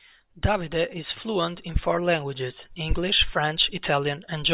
Davide is fluent in four languages, English, French, Italian, and